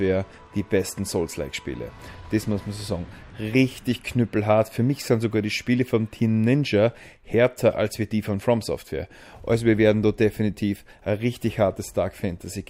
die besten Souls-like-Spiele. Das muss man so sagen. Richtig knüppelhart. Für mich sind sogar die Spiele vom Team Ninja härter als wir die von From Software. Also wir werden dort definitiv ein richtig hartes Dark Fantasy